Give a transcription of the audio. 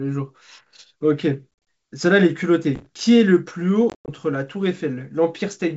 les jours. Ok. Celle-là, elle est culottée. Qui est le plus haut entre la Tour Eiffel, l'Empire State